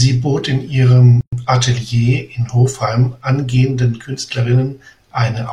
Sie bot in ihrem Atelier in Hofheim angehenden Künstlerinnen eine